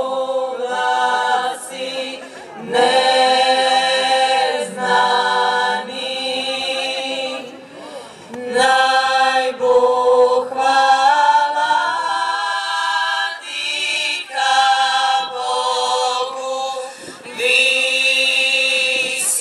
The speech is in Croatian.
love.